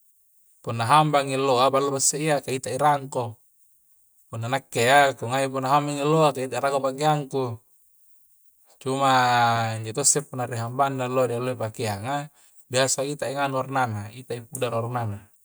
punna hambangi alloa ballo pi isse iya kah di ittei rangko punna nakkea ku ngai punna hambangi alloa ka ku ittei rakko pakeangku cuma injo to' si punna rie ambanna alloa ri loe di pakeanga biasa ita yalor nana a itta pudari warna na